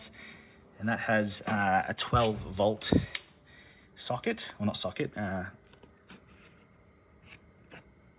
and that has uh, a 12 volt socket, or well, not socket, uh,